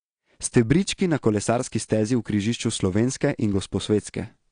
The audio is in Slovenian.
Stebrički na kolesarski stezi v križišču Slovenske in Gosposvetske.